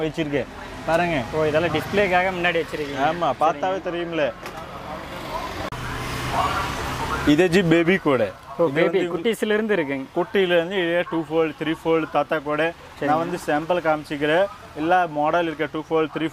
வச்சுருக்கேன் பாருங்க ஓ இதெல்லாம் டிஸ்பிளேக்காக முன்னாடி வச்சுருக்கீங்க ஆமாம் பார்த்தாவே தெரியும்ல இது ஜி பேபி கூட பேபி குட்டிஸ்லேருந்து இருந்து இருக்குங்க குட்டில இருந்து டூ ஃபோல்டு த்ரீ ஃபோல்டு தாத்தா கூட நான் வந்து சாம்பிள் காமிச்சிக்கிறேன் எல்லா மாடல் இருக்க டூ ஃபோல்டு த்ரீ